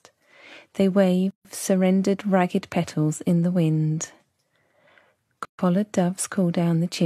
They wave surrendered ragged petals in the wind. Collared doves call down the